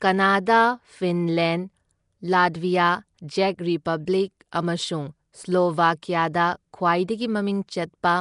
ꯀꯅꯥꯗ, Finland, Latvia, ꯖꯦꯛ Republic ꯑꯃꯁꯨꯡ ꯁ꯭ꯂꯣꯚꯥꯀ꯭ꯌꯥꯗ ꯈ꯭ꯋꯥꯏꯗꯒꯤ ꯃꯃꯤꯡ ꯆꯠꯄ